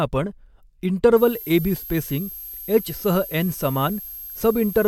आपण interval AB spacing H सह N समान सबइंटरवल